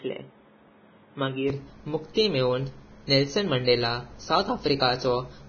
दिसले। मगिर मुक्ति मेवून नेल्सन मन्डेला साउथ आफ्रिका चो